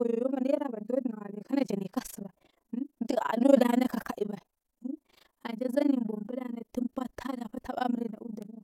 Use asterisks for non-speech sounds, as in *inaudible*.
ma naira man dowadi na waleka na janekasi duk ado da naka ka ibai *hesitation* ance zani mambobulana tun fata da fataƃ an be na'au danɗau